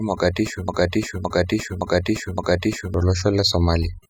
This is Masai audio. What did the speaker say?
Mogadishu tolosho le Somalia.